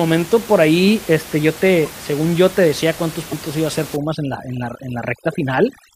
momento por ahí, este, yo te, según yo te decía cuántos puntos iba a hacer Pumas en la, en la, en la recta final,